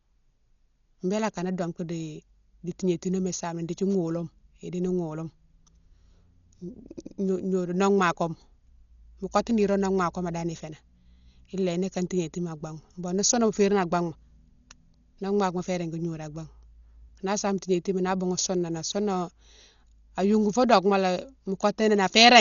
bélé akane dongtou di tignatignoma isame, dékdi gholoma idéni gholole, gnodiou noguema koma mo kotou nirone nogue makoma dane ifénan, iléni ka tignétima an baghma. Bon ni souna mo férine an baghma nogue makoma fé régui gnodiou an baghma, na same tignétima na boughoune soune nan souna a yongou fo doguema lé mo kotini afé